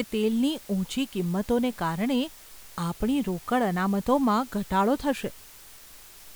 તેલની ઊંચી કિંમતોને કારણે આપણી રોકડ અનામતોમાં ઘટાડો થશે.